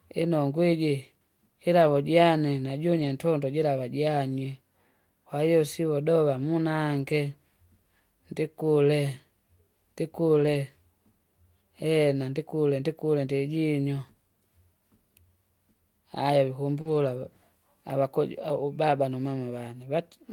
inongwa iji kilavu jane najunye ntondo jirava janye, kwahiyo sivo dova munange, ndikule, ndikule, eena ndikule ndikule ndijinywa, aya vikumbula ava- avakuji aaha ubaba numama vane vati-